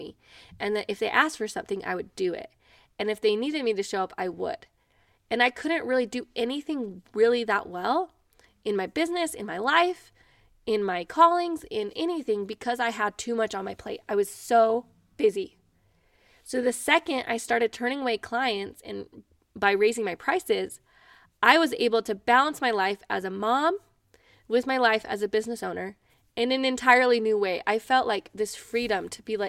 me and that if they asked for something, I would do it. And if they needed me to show up, I would. And I couldn't really do anything really that well in my business, in my life, in my callings, in anything because I had too much on my plate. I was so busy. So the second I started turning away clients and by raising my prices, I was able to balance my life as a mom with my life as a business owner in an entirely new way. I felt like this freedom to be like